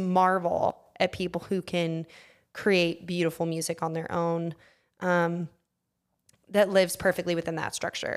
marvel at people who can create beautiful music on their own um, that lives perfectly within that structure.